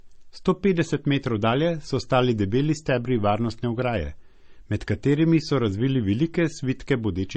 Sto petdeset metrov dalje so stali debeli stebri varnostne ograje, med katerimi so razvili velike svitke bodeče